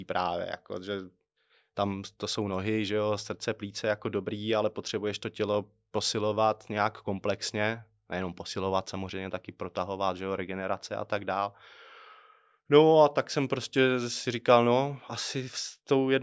právě, jako, že tam to jsou nohy, že jo, srdce, plíce jako dobrý, ale potřebuješ to tělo posilovat nějak komplexně, nejenom posilovat samozřejmě, taky protahovat, že jo, regenerace a tak dále. No a tak jsem prostě si říkal, no asi s tou